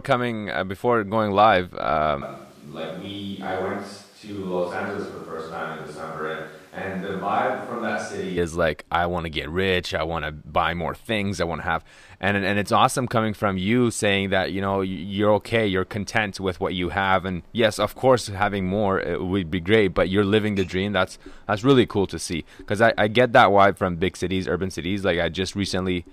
coming, uh, before going live, um, like we, I went to Los Angeles for the first time in December, and and the vibe from that city is like, I want to get rich, I want to buy more things, I want to have, and and it's awesome coming from you saying that you know you're okay, you're content with what you have, and yes, of course, having more it would be great, but you're living the dream. That's that's really cool to see because I I get that vibe from big cities, urban cities. Like I just recently